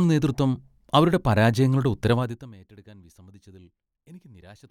നേതൃത്വം അവരുടെ പരാജയങ്ങളുടെ ഉത്തരവാദിത്തം ഏറ്റെടുക്കാൻ വിസമ്മതിച്ചതിൽ എനിക്ക് നിരാശ